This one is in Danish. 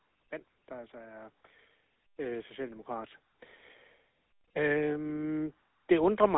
Dan, der altså er socialdemokrat. Øhm, det undrer